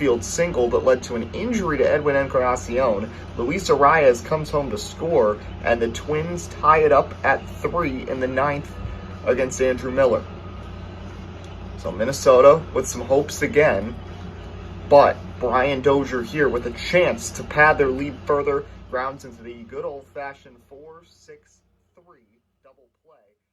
single that led to an injury to Edwin Encarnacion. Luis Arraez comes home to score, and the Twins tie it up at three in the ninth against Andrew Miller. So Minnesota with some hopes again, but Brian Dozier here with a chance to pad their lead further, rounds into the good old-fashioned 4-6-3 double play